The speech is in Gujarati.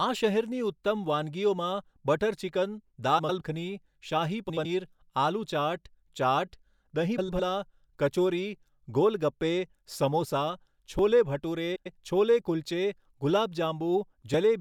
આ શહેરની ઉત્તમ વાનગીઓમાં બટર ચિકન, દાલ મખની, શાહી પનીર, આલૂ ચાટ, ચાટ, દહીં ભલ્લા, કચોરી, ગોલ ગપ્પે, સમોસા, છોલે ભટૂરે, છોલે કુલ્ચે, ગુલાબ જાંબુ, જલેબી